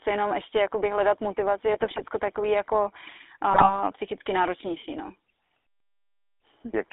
jenom ještě jakoby hledat motivaci, je to všechno takový jako uh, psychicky náročnější. No. Jaký